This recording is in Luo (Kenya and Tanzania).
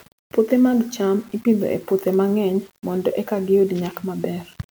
Puothe mag cham ipidho e puothe mang'eny mondo eka giyud nyak maber.